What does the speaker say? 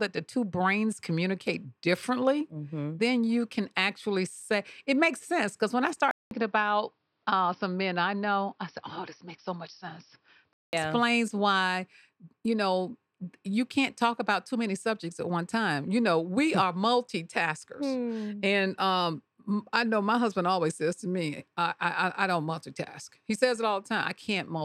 that the two brains communicate differently, mm-hmm. then you can actually say it makes sense. Because when I start thinking about uh, some men I know, I said, "Oh, this makes so much sense. This yeah. explains why, you know." You can't talk about too many subjects at one time. You know, we are multitaskers. Mm. And um, I know my husband always says to me, I, I, I don't multitask. He says it all the time. I can't